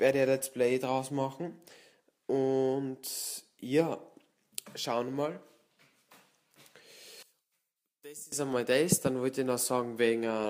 werde ich ein Let's Play draus machen. Und ja, schauen wir mal. Das ist einmal das. Dann wollte ich noch sagen, wegen